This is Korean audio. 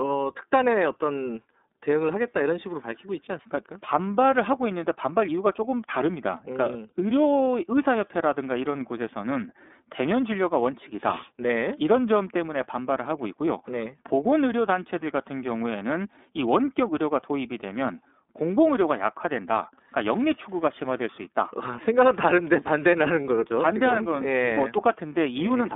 어, 특단의 어떤 대응을 하겠다 이런 식으로 밝히고 있지 않습니까? 그러니까 반발을 하고 있는데 반발 이유가 조금 다릅니다. 그러니까 음. 의료 의사협회라든가 이런 곳에서는 대면 진료가 원칙이다. 네. 이런 점 때문에 반발을 하고 있고요. 네. 보건 의료 단체들 같은 경우에는 이 원격 의료가 도입이 되면 공공의료가 약화된다. 그러니까 영리 추구가 심화될 수 있다. 아, 생각은 다른데 반대는 하는 거죠. 반대하는 건뭐 예. 뭐 똑같은데 이유는 예.